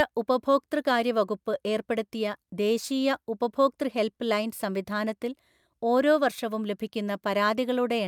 ഉപഭോക്തൃകാര്യവകുപ്പ് ഏര്‍പ്പെടുത്തിയ ദേശീയ ഉപഭോക്തൃഹെല്‍പ്പ് ലൈന്‍ സംവിധാനത്തില്‍ ഓരോ വര്‍ഷവും ലഭിക്കുന്ന പരാതികളുടെ